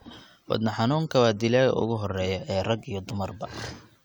Wadne xanuunka waa dilaaga ugu horreeya ee rag iyo dumarba.